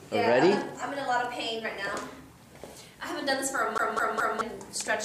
Already? I'm, I'm, in a lot of pain right now. I haven't done this for a didn't stretch